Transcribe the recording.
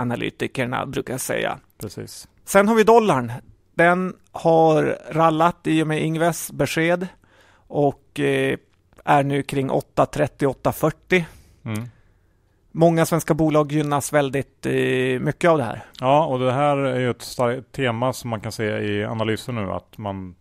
analytikerna brukar säga. Precis. Sen har vi dollarn. Den har rallat i och med Ingves besked och eh, är nu kring 8,30-8,40. Mm. Många svenska bolag gynnas väldigt eh, mycket av det här. Ja, och det här är ju ett tema som man kan se i analysen nu, att man